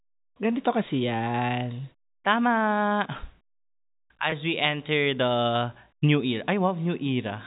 Ganito kasi yan. Tama. As we enter the new era. I love new era.